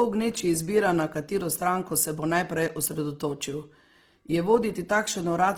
v gneči izbira, na katero stranko se bo najprej osredotočil?